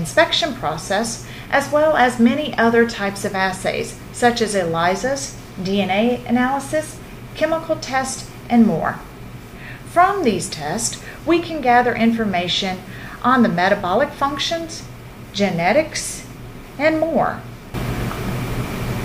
inspection process as well as many other types of assays, such as ELISAs, DNA analysis, chemical tests, and more. From these tests, we can gather information on the metabolic functions, genetics, and more.